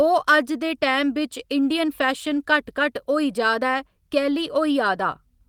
ओह् अज्ज दे टाइम बिच इंडियन फैशन घट्ट घट्ट होई जा दा ऐ कैह्‌ली होई आ दा